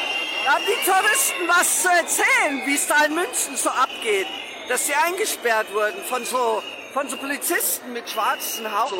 Da haben die Touristen was zu erzählen, wie es da in München so abgeht. Dass sie eingesperrt wurden von so, von so Polizisten mit schwarzen so.